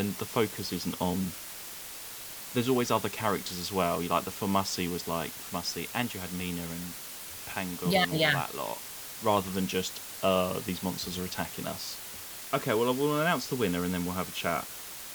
Then the focus isn't on. There's always other characters as well. You like the Foamasi was like Foamasi, and you had Mina and Pangol yeah, and all that lot, rather than just uh these monsters are attacking us. Okay, well we'll announce the winner and then we'll have a chat.